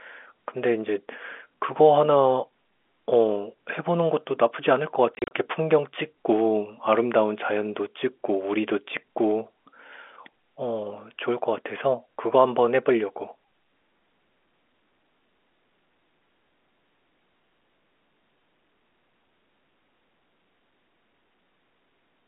근데 이제 그거 하나, 어, 해보는 것도 나쁘지 않을 것 같아. 이렇게 풍경 찍고, 아름다운 자연도 찍고, 우리도 찍고, 어, 좋을 것 같아서 그거 한번 해보려고.